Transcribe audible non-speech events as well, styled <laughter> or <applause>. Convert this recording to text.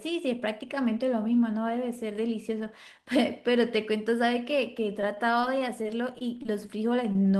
Sí, sí, es prácticamente lo mismo, no debe ser delicioso. <laughs> Pe- Pero te cuento, ¿sabes qué? Que he tratado de hacerlo y los frijoles no